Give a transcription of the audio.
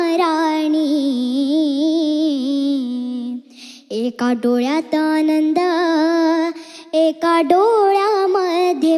राणी एका डोळ्यात आनंद एका डोळ्यामध्ये